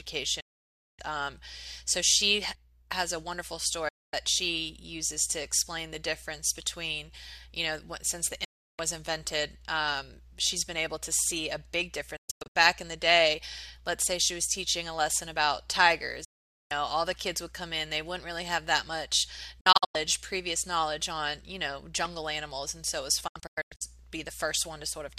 education. um, so she h- has a wonderful story that she uses to explain the difference between you know, since the was invented, um, she's been able to see a big difference. So back in the day, let's say she was teaching a lesson about tigers, know, all the kids would come in, they wouldn't really have that much knowledge, previous knowledge on, you know, jungle animals, and so it was fun for her to be the first one to sort of